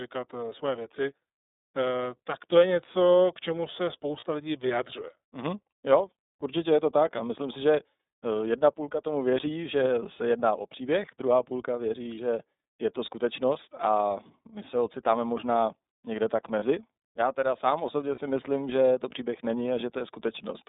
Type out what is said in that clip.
říkat svoje věci, Eh, tak to je něco, k čemu se spousta lidí vyjadřuje. Mm-hmm. Jo, určitě je to tak a myslím si, že eh, jedna půlka tomu věří, že se jedná o příběh, druhá půlka věří, že je to skutečnost a my se ocitáme možná někde tak mezi. Já teda sám osobně si myslím, že to příběh není a že to je skutečnost